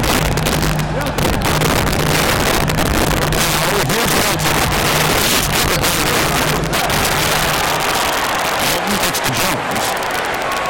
Now, here's Melton. He's covered by Herro. Melton kicks to Jones.